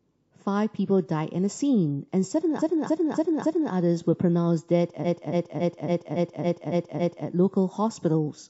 five people died at the scene and seven others were pronounced dead at local hospitals